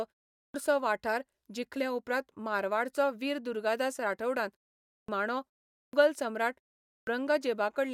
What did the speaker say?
चडसो वाठार जिखलेउपरांत मारवाडचो वीर दुर्गादास राठौडान निमाणो मुगल सम्राट औरंगजेबाकडल्यान